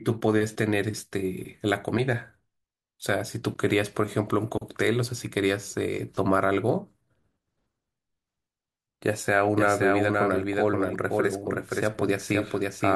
tú podías tener este, la comida. O sea, si tú querías, por ejemplo, un cóctel, o sea, si querías eh, tomar algo ya sea una bebida con alcohol o un refresco, lo que sea, podías ir